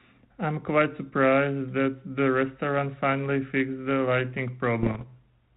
I am quite surprised that the restaurant finally fixed the lighting problem.